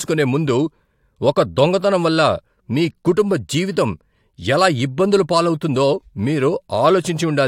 ముందు ఒక దొంగతనం వల్ల మీ కుటుంబ జీవితం ఎలా ఇబ్బందుల పాలవుతుందో మీరు ఆలోచించి